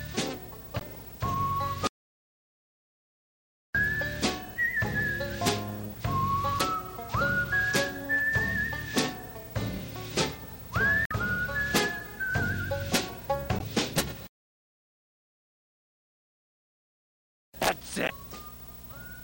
That's